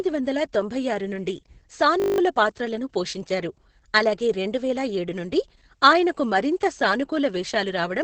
వందల తొంభై ఆరు నుండి సానుకూల పాత్రలను పోషించారు, అలాగే రెండు వేల ఏడు నుండి ఆయనకు మరింత సానుకూల వేషాలు రావడం